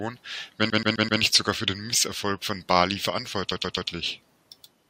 wenn nicht sogar für den Misserfolg von Bali verantwortlich?